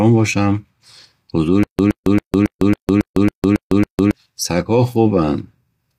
бошам, ҳузури Сагҳо хубанд,